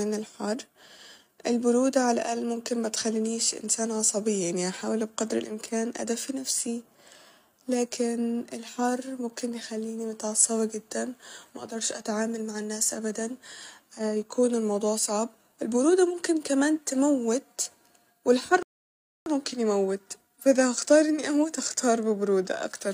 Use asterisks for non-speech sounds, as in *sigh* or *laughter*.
من الحر ، البرودة ع الاقل ممكن متخلينيش انسانة عصبية ، يعني هحاول بقدر الامكان ادفي نفسي ، لكن *hesitation* الحر ممكن يخليني متعصبة جدا ، مقدرش اتعامل مع الناس ابدا *hesitation* يكون الموضوع صعب ، البرودة ممكن كمان تموت والحر ممكن يموت فاذا هختار اني اموت هختار البرودة اكتر